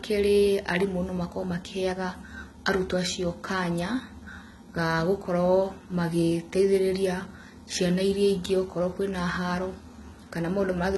keri arimũ no makorwo makĩheyaga arutwo acio kanya, gagũkorwo magĩteithĩrĩria ciana iria ingĩ okorwo kwĩna haro, kana maũndũ marathiĩ